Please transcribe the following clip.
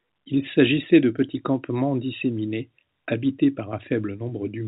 Il s'agissait de petits campements disséminés, habités par un faible nombre d'humains.